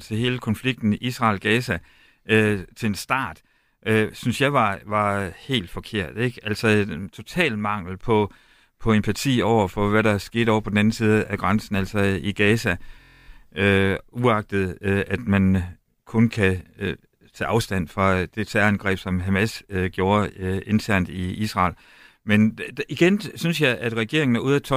til hele konflikten Israel-Gaza øh, til en start, øh, øh, synes jeg var, var helt forkert. Ikke? Altså øh, en total mangel på, på empati over for, hvad der skete over på den anden side af grænsen, altså øh, i Gaza, øh, uagtet øh, at man øh, kun kan øh, tage afstand fra det terrorangreb, som Hamas øh, gjorde øh, internt i Israel. Men igen synes jeg, at regeringen er ude af